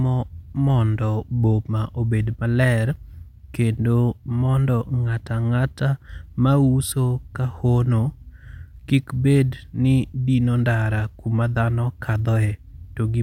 mondo boma obed maler, kendo mondo ng'ata ng'ata mauso ka hono kik bed ni dino ndara kuma dhano kadhoe, to